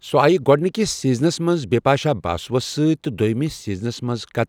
سۄ آیہِ گۄڈنِکِس سیٖزنَس منٛز بپاشا باسوَس سۭتۍ تہٕ دوٚیمِس سیٖزنَس منٛز